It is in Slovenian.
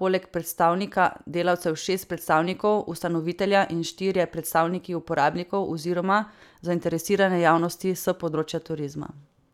poleg predstavnika delavcev šest predstavnikov ustanovitelja in štirje predstavniki uporabnikov oziroma zainteresirane javnosti s področja turizma.